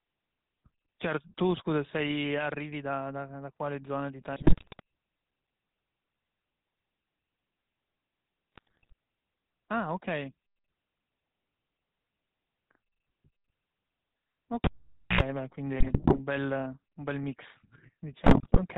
Certo, tu scusa, sei, arrivi da, da da quale zona d'Italia? Ah, ok. Ok, beh, quindi un bel, un bel mix, diciamo. Ok.